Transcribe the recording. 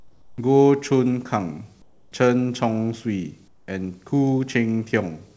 Goh Choon Kang Chen Chong Swee and Khoo Cheng Tiong